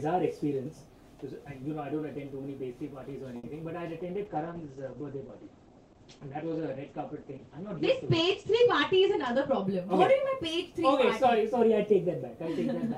bizarre experience. You know, I don't attend too many birthday parties or anything, but I attended Karan's uh, birthday party. And that was a red carpet thing. I'm not. This page it. three party is another problem. Okay. What do you mean page three? Okay, party? sorry, sorry. I take that back. I take that